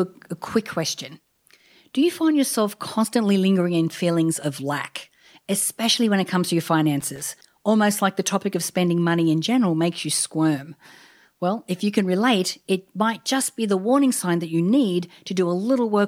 a, a quick question. Do you find yourself constantly lingering in feelings of lack, especially when it comes to your finances? Almost like the topic of spending money in general makes you squirm. Well, if you can relate, it might just be the warning sign that you need to do a little work